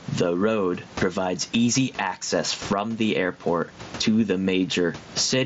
The road provides easy access from the airport to the major